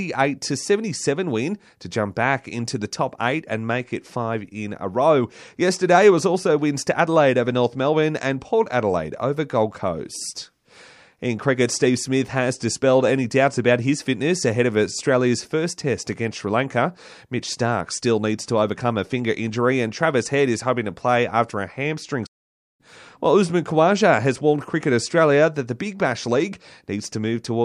88 77 win to jump back into the top eight and make it five in a row. Yesterday was also wins to Adelaide over North Melbourne and Port Adelaide over Gold Coast. In cricket, Steve Smith has dispelled any doubts about his fitness ahead of Australia's first test against Sri Lanka. Mitch Starc still needs to overcome a finger injury, and Travis Head is hoping to play after a hamstring While Usman Khawaja has warned Cricket Australia that the Big Bash League needs to move towards